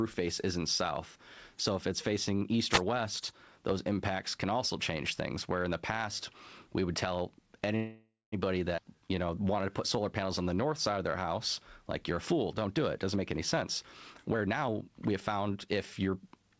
roof face isn't south. So if it's facing east or west, those impacts can also change things where in the past we would tell anybody that you know wanted to put solar panels on the north side of their house like you're a fool don't do it doesn't make any sense where now we have found if you